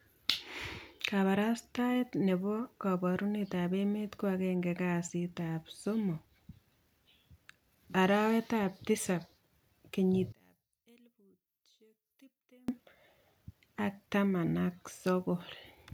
Kabarastaet nebo kabarunet ab emet ko agenge kasi 03/7/2019